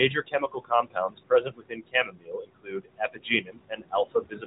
Major chemical compounds present within chamomile include apigenin and alpha-bisabolol.